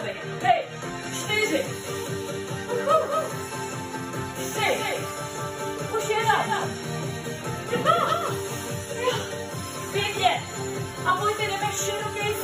dál. Dva. Jo. Pěkně. A pojď jdeme široký